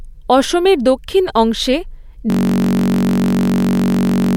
অসমের দক্ষিণ অংশে